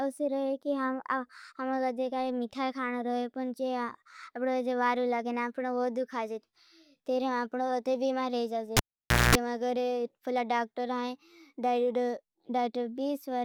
ऐसा रहे कि हम आ हमारे काजे काई मिठाई खाना रहे। पन चाह आ-अपने को जो वारु लागे ना अपनो वो भी खा जेते। तेरेहमे अपनो ओते बीमार हो जाइ से। तेरे मगर ए डॉक्टर हैंड डायटीशियन डायटियन की साले